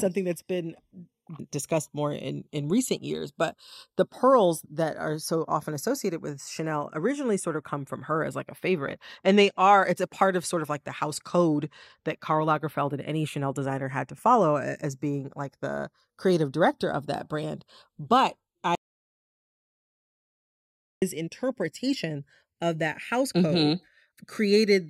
something that's been discussed more in, in recent years. But the pearls that are so often associated with Chanel originally sort of come from her as like a favorite. And they are, it's a part of sort of like the house code that Karl Lagerfeld and any Chanel designer had to follow as being like the creative director of that brand. But I His interpretation of that house code. Mm-hmm created